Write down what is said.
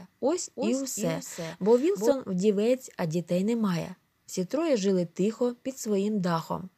Ось і все, бо Вілсон вдівець, а дітей немає. Всі троє жили тихо під своїм дахом,